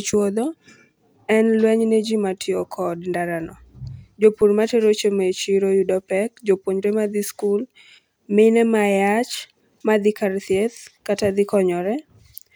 chuodho, en lweny neji matiyo kod ndarano. Jopur matero chiemo e chiro yudo pek jopuonjre madhi skul, mine mayach madhi kar thieth kata madhi konyore.